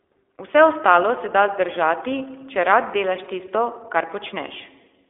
Vse ostalo se da zdržati, če rad delaš tisto, kar počneš.